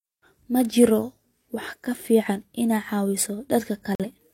Ma jiro wax ka fiican inaad caawiso dadka kale